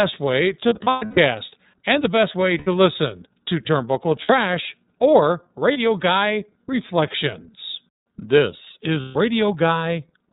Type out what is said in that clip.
way to podcast and the best way to listen to Turnbuckle Trash or Radio Guy Reflections. This is Radio Guy